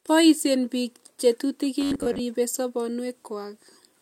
Poisyen piik peek che tutikin koribe sobonwek kwak